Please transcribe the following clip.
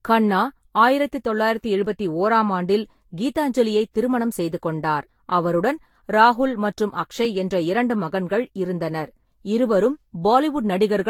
கண்ணா ஆயிரத்து தொள்ளாயிரத்து எழுபத்தி ஓராம் ஆண்டில் கீதாஞ்சலியை திருமணம் செய்து கொண்டார், அவருடன் ராகுல் மற்றும் அக்ஷய் என்ற இரண்டு மகன்கள் இருந்தனர்; இருவரும் பாலிவுட்